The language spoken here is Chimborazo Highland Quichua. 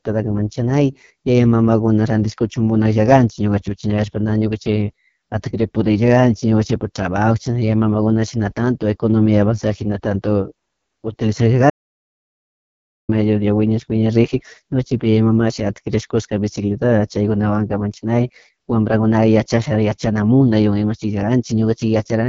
bicicletata manchanay yaya mamakuna randishkuchun munaklla kanchik ñukanchik uchilla na ñucanhik adquid pudirkra canchik trabajo china nikpi ñukanchik mama kuna tanto economia avanzakpi mana tanto utilizak kanchik medio ña wiñashpa ña riji nukanchi yaya mamshi adquirishkushka bicicletata chyacunawan wambrakuna yachasha yachanamunaywan imastik canchik ñukanchik yacharanchik